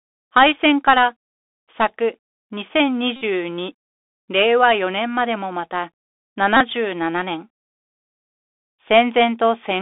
敗戦から作2022令和4年までもまた77年戦前と戦